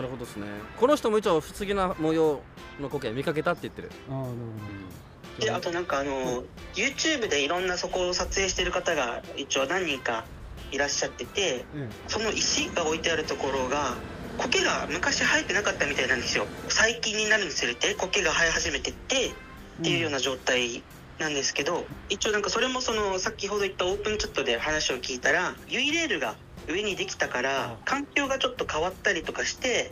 るほどですねこの人も一応不思議な模様の苔見かけたって言ってるあなるほど、うん、であとなんかあの、うん、YouTube でいろんなそこを撮影してる方が一応何人かいらっしゃってて、その石が置いてあるところが苔が昔生えてなかったみたいなんですよ最近になるにつれて苔が生え始めてってっていうような状態なんですけど、一応なんかそれもその先ほど言ったオープンチャットで話を聞いたらユイレールが上にできたから環境がちょっと変わったりとかして、